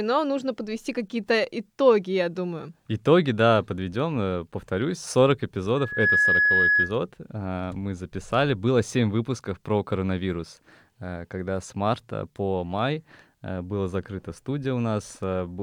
но нужно подвести какие-то итоги, я думаю. Итоги, да, подведем. Э, повторюсь, 40 эпизодов, это 40 эпизод а, мы записали. Было 7 выпусков про коронавирус, э, когда с марта по май э, была закрыта студия у нас,